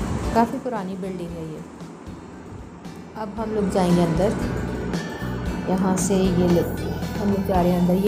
काफ़ी पुरानी बिल्डिंग है ये अब हम लोग जाएंगे अंदर यहाँ से ये लोग हम लोग जा रहे हैं अंदर